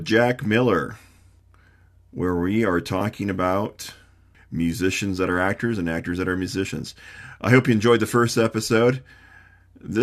Jack Miller, where we are talking about musicians that are actors and actors that are musicians. I hope you enjoyed the first episode. This